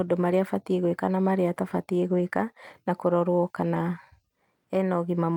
maũndũ marĩa abatiĩ gwĩka na marĩa atabatiĩ gwĩka. Na kũrorwo kana ena ũgima